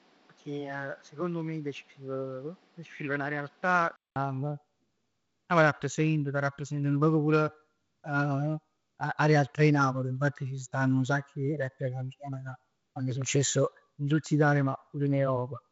Pecchè secondo me descrive, descrive 'na realtà ca m' rappresenta, ca rappresenta nu poc pur 'a realtà 'e Napl infatti ci stanno nu sacc 'e rapper che hanno successo in tutta Italia, ma pur in Europa.